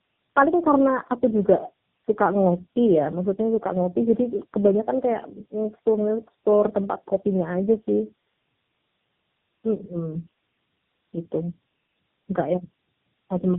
paling karena aku juga suka ngopi ya maksudnya suka ngopi jadi kebanyakan kayak explore explore tempat kopinya aja sih Mm-mm, gitu nggak yang macam-macam